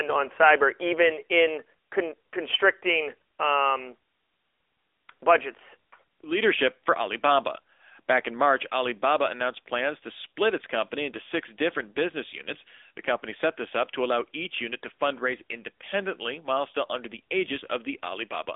on cyber, even in con- constricting um, budgets. Leadership for Alibaba. Back in March, Alibaba announced plans to split its company into six different business units. The company set this up to allow each unit to fundraise independently while still under the aegis of the Alibaba